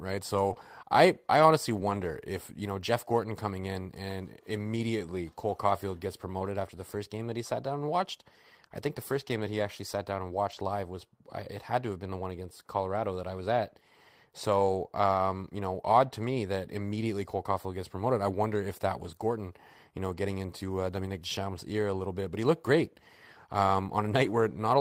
right? So I, I honestly wonder if, you know, Jeff Gorton coming in and immediately Cole Caufield gets promoted after the first game that he sat down and watched. I think the first game that he actually sat down and watched live was, it had to have been the one against Colorado that I was at. So, um, you know, odd to me that immediately Cole Caufield gets promoted. I wonder if that was Gorton, you know, getting into uh, Dominic Ducharme's ear a little bit, but he looked great um, on a night where not a